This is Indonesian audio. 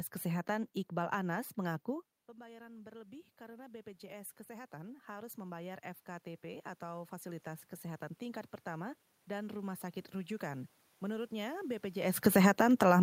Kesehatan Iqbal Anas mengaku pembayaran berlebih karena BPJS Kesehatan harus membayar FKTP atau fasilitas kesehatan tingkat pertama dan rumah sakit rujukan. Menurutnya, BPJS Kesehatan telah